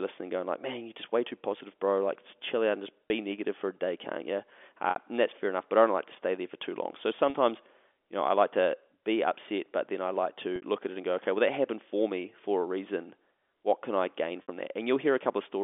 listening, going like, man, you're just way too positive, bro. Like, chill out and just be negative for a day, can't you? Uh, and that's fair enough, but I don't like to stay there for too long. So sometimes, you know, I like to be upset, but then I like to look at it and go, okay, well, that happened for me for a reason. What can I gain from that? And you'll hear a couple of